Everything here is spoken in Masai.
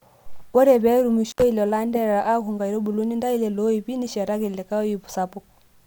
Ore pee erumishoyu lelo anterera aku nkaitubulu, nintayu ilo oip nishiteki likae oip sapuk.